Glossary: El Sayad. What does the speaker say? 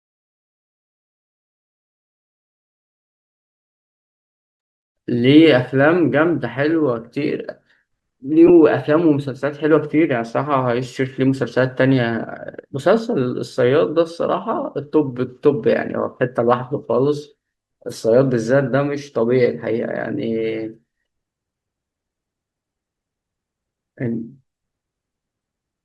ليه افلام جامده حلوه كتير ليه أفلام ومسلسلات حلوة كتير يعني الصراحة هيشوف ليه مسلسلات تانية مسلسل الصياد ده الصراحة التوب التوب يعني هو في حتة لوحده خالص الصياد بالذات ده مش طبيعي الحقيقة يعني إن-